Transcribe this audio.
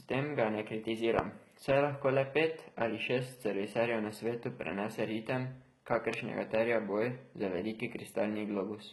tem ga ne kritiziram, saj lahko le pet ali šest serviserjev na svetu prenese ritem, kakršnega terja boj za veliki kristalni globus.